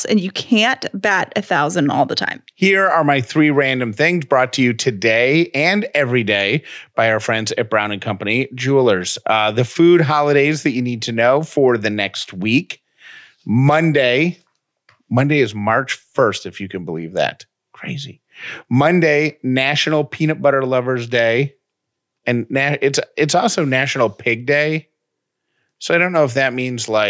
and you can't bat a thousand all the time. Here are my three random things brought to you today and every day by our friends at Brown and Company Jewelers. Uh, the food holidays that you need to know for the next week. Monday, Monday is March 1st, if you can believe that. Crazy. Monday, National Peanut Butter Lovers Day. And na- it's it's also National Pig Day. So I don't know if that means